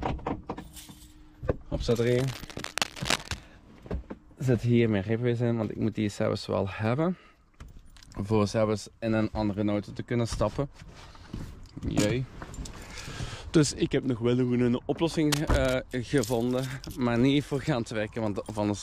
Opzet er zit hier mijn ribwees in, want ik moet die zelfs wel hebben. Voor zelfs in een andere auto te kunnen stappen. Jee. Dus ik heb nog wel een oplossing eh, gevonden, maar niet voor gaan te werken, want anders